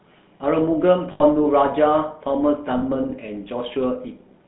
Arumugam Ponnu Rajah Thomas Dunman and Joshua Ip